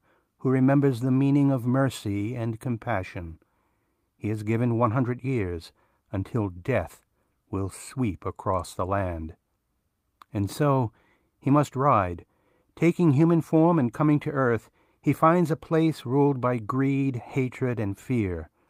who remembers the meaning of mercy and compassion. He is given 100 years until death will sweep across the land. And so he must ride. Taking human form and coming to earth, he finds a place ruled by greed, hatred, and fear.